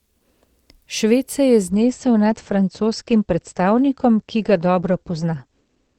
Šved se je znesel nad francoskim predstavnikom, ki ga dobro pozna.